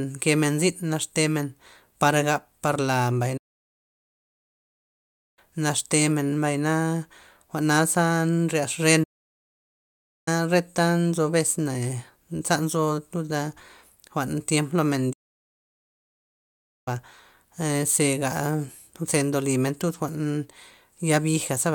nkemen zyn naxtemen para gap par la mbay naxtemen mbay na jwa'na za nryax renmen, reta nzo bes za nzo lad jwa'n tiemp lomen ba zega ze ndolimen lud jwa'n yabiga za